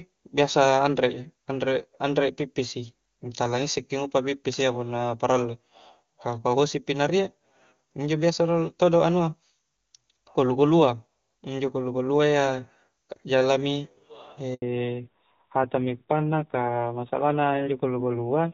biasa anre', anre', anre' pippisi', tala isseki guppa pippisi' iya punna parallu kah bosi'pi na rie' injo' biasa rolo' todo' anua' kolu-kolu'a, injo' kolu-kolu'a ya ka'jalami e' hatangmi empanna' kah masalah na injo' kolu-kolu'a